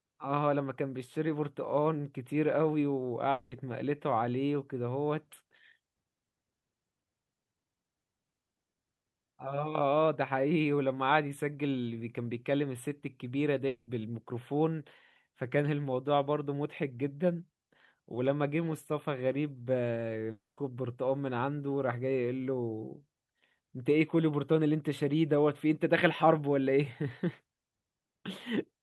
اه لما كان بيشتري برتقان كتير قوي وقعدوا يتمقلتوا عليه وكده هوت اه اه ده حقيقي ولما قعد يسجل بي- كان بيتكلم الست الكبيرة ديت بالميكروفون فكان الموضوع برضو مضحك جدا ولما جه مصطفى غريب آه، بياخد برتقال من عنده راح جاي يقول له انت ايه كل برتقال اللي انت شاريه دوت في إيه؟ انت داخل حرب ولا ايه